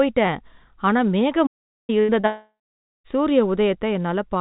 போயிட்டேன், ஆனா மேகமூட்டமா இருந்ததால சூரிய உதயத்த என்னால